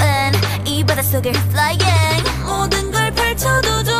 속을 flying 모든 걸 펼쳐도